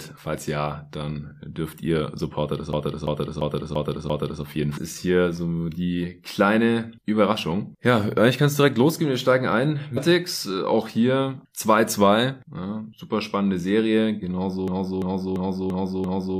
Falls ja, dann dürft ihr Supporter das auf jeden ist hier so die kleine Überraschung. Ja, ich kann es direkt losgehen. Wir steigen ein Celtics, auch hier 2-2. Ja, super spannende Serie, genauso